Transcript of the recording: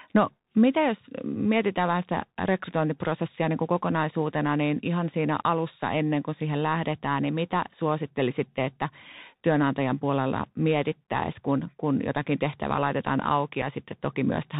Mitä jos mietitään vähän sitä rekrytointiprosessia niin kuin kokonaisuutena, niin ihan siinä alussa ennen kuin siihen lähdetään, niin mitä suosittelisitte, että työnantajan puolella mietittäisiin, kun, kun jotakin tehtävää laitetaan auki ja sitten toki myös tähän